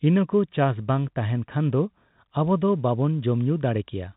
ᱤᱱᱟᱹᱠᱚ ᱪᱟᱥᱵᱟᱝ ᱛᱟᱦᱮᱱ ᱠᱷᱟᱱᱫᱚ ᱟᱵᱚᱫᱚ ᱵᱟᱵᱚᱱ ᱡᱚᱢᱧᱩ ᱫᱟᱲᱮᱠᱮᱭᱟ ᱾